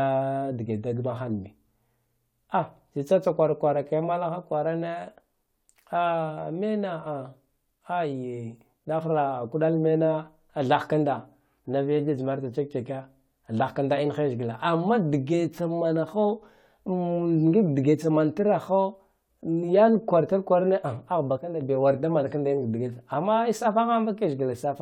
da bdhambiyi a tsitsatsa kwara kwara kimalaha kiwarane aa mena ayye dahra kuɗala mena a than kanda navi yi jijamar tsa checkcheke thahkan da in ha lenshgla amma dige tsa mana ho um ngidige tsa man traho yan kwartran kwarane ahha ahbakanda biya war da manakanda yan digid amma ya safaha vak leshgla safa